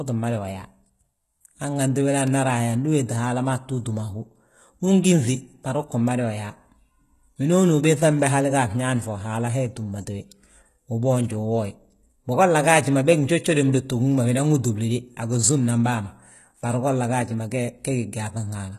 uu tti mada wi yaa. Hanganti wilaa nna raa yaa ndi wéeti Haala ma túu túm a hú. Un gíŧi bari uu tti madawi yaa, winooni ubiiŧa be hal ga a fnñaani fo Haala he túmmati wi. Uboonje, uwooye, bigolla gaaj bége njójode bdudugim bi ma, binan wi túmli de a ginsúmnan bàa ma. Bari golla gaaji ma ge ge gi gyaaŧin Haala,.